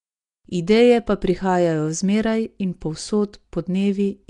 Ideje pa prihajajo zmeraj in povsod, podnevi